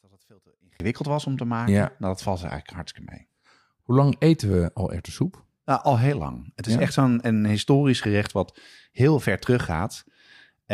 dat het veel te ingewikkeld was om te maken. Ja. Nou, dat valt er eigenlijk hartstikke mee. Hoe lang eten we al erwtensoep? Nou, al heel lang. Het is echt zo'n een historisch gerecht wat heel ver teruggaat.